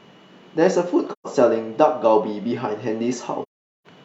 There IS A Food Court Selling Dak Galbi behind Handy's House